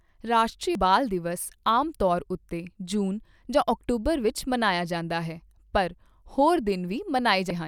ਰਾਸ਼ਟਰੀ ਬਾਲ ਦਿਵਸ ਆਮ ਤੌਰ ਉੱਤੇ ਜੂਨ ਜਾਂ ਅਕਤੂਬਰ ਵਿੱਚ ਮਨਾਇਆ ਜਾਂਦਾ ਹੈ, ਪਰ ਹੋਰ ਦਿਨ ਵੀ ਮਨਾਏ ਹਨ।